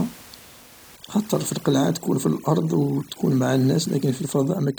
خاطر في القلعة تكون في الارض و تكون مع الناس لكن في الفضاء مكان